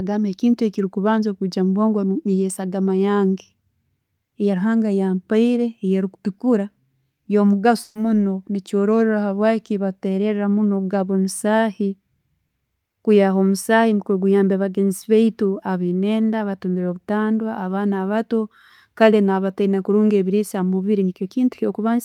sagama, ekintu ekikubanza kwijja omubwogo bwange niiyo esagama yange, eya'ruhanga yeyampaire. Erutukura nikyo no'rora yamugaaso munno, norora habwiki baterera okugaba omusahi kwihaho omusaayi niikwo guyambe bagenzi baitu abayine enda, abatungire obutandwa, abaana abato, kale na'batalina kurungi ebillisa omubili. Ekintu ekyo'kubanza